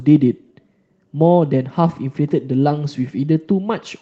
did it more than half inflated the lungs with either too much